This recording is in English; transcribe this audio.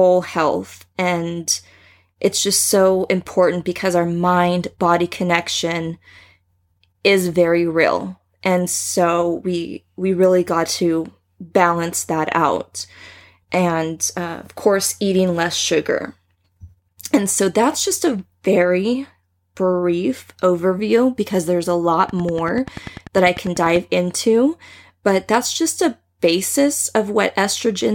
health. And it's just so important because our mind body connection is very real. And so we we really got to balance that out and uh, of course eating less sugar. And so that's just a very brief overview because there's a lot more that I can dive into, but that's just a basis of what estrogens